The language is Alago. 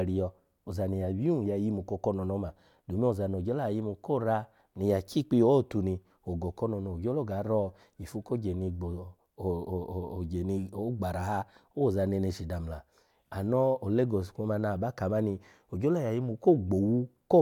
riyo ozani ya yun ya yinu ko okono ni oma. domin ozani oya yimu ko ra ni ya kyi ikpiye ho tu ni ogo okono ogyo ga ra ifu ko ogye ni gba araha owoza nene shi dami la. Ano olegos kuma na aba ka mani ogyolo ya yimu ko gbo owu ko